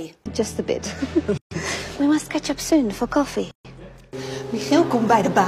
Just a bit. we must catch up soon for coffee. Michiel komt bij de